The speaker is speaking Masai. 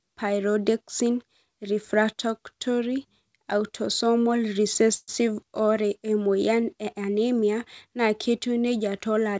pyridoxine refractory autosomal recessive ore emoyian e anemia na ketiu neijia tolarin